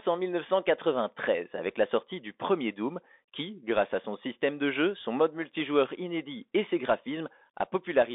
en 1993 avec la sortie du premier Doom qui, grâce à son système de jeu, son mode multijoueur inédit et ses graphismes, a popularisé